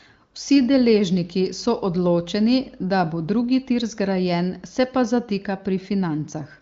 Vsi deležniki so odločeni, da bo drugi tir zgrajen, se pa zatika pri financah.